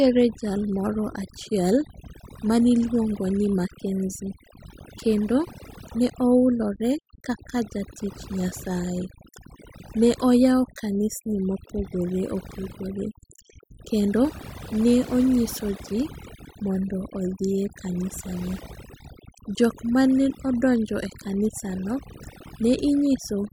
jal moro achiel mane iluongo ni Makenzi. Kendo ne oHulore kaka jatich nyasaye. Ne oyawo kanisni mo opogore opogore. Kendo ne ongIiso ji mondo odhi e kanisa no. Jok ma ne odonjo e kanisa no ne ingiso